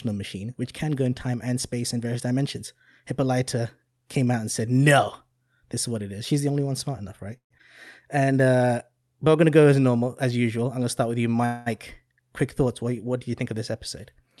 machine, which can go in time and space in various dimensions. Hippolyta came out and said, "No, this is what it is." She's the only one smart enough, right? And uh, but we're gonna go as normal as usual. I'm gonna start with you, Mike. Quick thoughts. What what do you think of this episode?